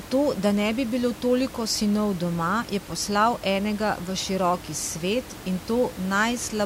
Zato, da ne bi bilo toliko sinov doma, je poslal enega v široki svet, in to